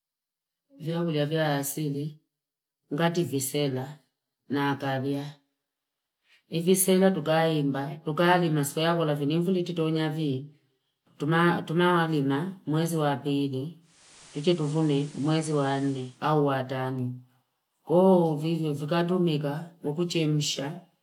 Vyakula vya asili ngati visema naakabi ivisema tukaayimba, tukaalima seyangula nilifiri tunyavii tuna- tunaalima mwezi wa pili tuche tuvune mwezi wa nne au waatanu, koo vivo vikatumika ukuchemsha